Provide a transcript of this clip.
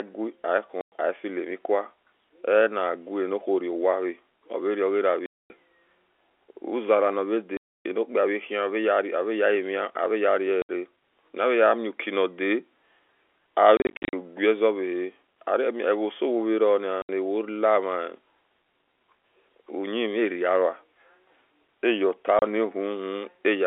onshe ogokola fio